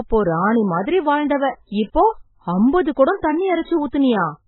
அப்போ ராணி மாதிரி வாழ்ந்தவ, இப்போ அம்பது கொடம் தண்ணி இறைச்சு ஊத்துனியா...